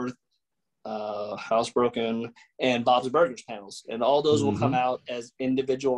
uh, Housebroken, and Bob's Burgers panels, and all those mm-hmm. will come mm-hmm. out as individual